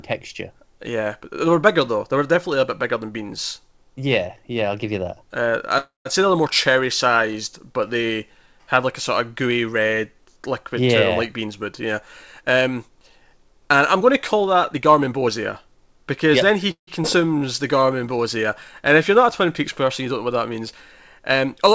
texture. Yeah, but they were bigger though. They were definitely a bit bigger than beans. Yeah, yeah, I'll give you that. Uh, I'd say they were more cherry sized, but they had like a sort of gooey red liquid yeah. to them, like beans would. Yeah, um, and I'm going to call that the Garmonbozia because yep. then he consumes the Garmonbozia. And if you're not a Twin Peaks person, you don't know what that means. Um, although